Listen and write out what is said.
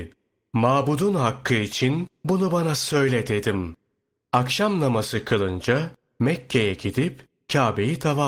Mabudun hakkı için bunu bana söyle dedim. Akşam namazı kılınca Mekke'ye gidip Kabe'yi tavaf